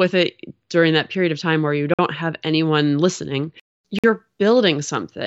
with it during that period of time where you don't have anyone listening, you're building something.